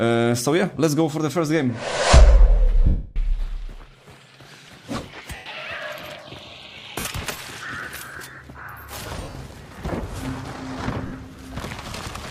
Uh, so yeah, let's go for the first game.